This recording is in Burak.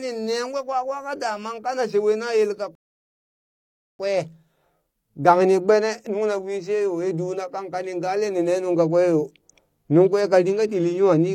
kanin neen wee kwe kwa ka damang kana shewe na yel kakwe gangni gbene nungna wisheyo ye duuna kang ni gale nine nung kakwe yo, nungkwe ka ringa ɗili nwa